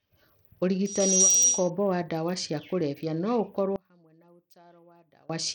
Ũrigitani wa ũkombo wa ndawa cia kũrebia no ũkorũohamwe na ũtaaro na ndawa